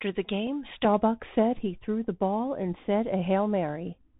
the game, Staubach said he threw the ball and said a Hail Mary.